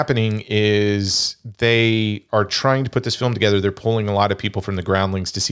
happening is they are trying to put this film together. They're pulling a lot of people from the groundlings to see